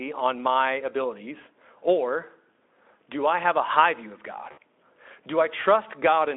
on my abilities? Or do I have a high view of God? Do I trust God